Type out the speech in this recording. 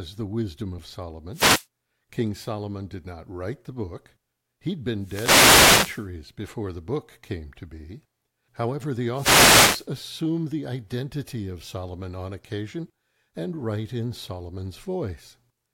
as the Wisdom of Solomon. King Solomon did not write the book. He'd been dead for centuries before the book came to be. However, the author does assume the identity of Solomon on occasion and write in Solomon's voice.